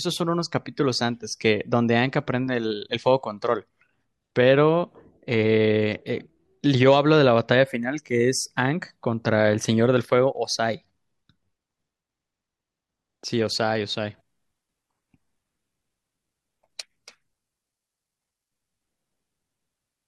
esos son unos capítulos antes que donde Anka aprende el, el fuego control. Pero eh, eh, yo hablo de la batalla final que es Ank contra el Señor del Fuego, Osai. Sí, Osai, Osai.